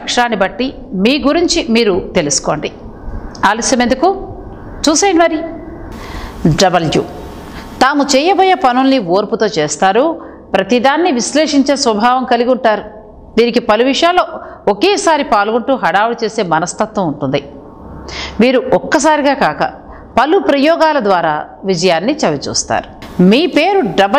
అక్షరాన్ని బట్టి మీ గురించి మీరు తెలుసుకోండి ఆలస్యం ఎందుకు చూసేయండి మరి డబల్యూ తాము చేయబోయే పనుల్ని ఓర్పుతో చేస్తారు ప్రతిదాన్ని విశ్లేషించే స్వభావం కలిగి ఉంటారు దీనికి పలు విషయాల్లో ఒకేసారి పాల్గొంటూ హడావుడి చేసే మనస్తత్వం ఉంటుంది మీరు ఒక్కసారిగా కాక పలు ప్రయోగాల ద్వారా విజయాన్ని చవిచూస్తారు మీ పేరు